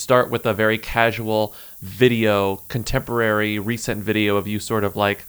start with a very casual video, contemporary, recent video of you sort of like